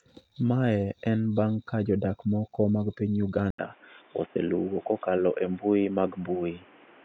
Mae en bang’ ka jodak moko mag piny Uganda oseluwo kokalo e mbui mag mbui